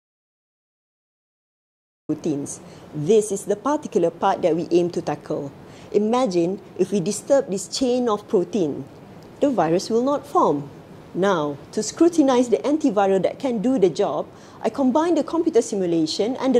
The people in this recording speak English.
proteins. This is the particular part that we aim to tackle. Imagine if we disturb this chain of protein, the virus will not form. Now, to scrutinize the antiviral that can do the job, I combine the computer simulation and the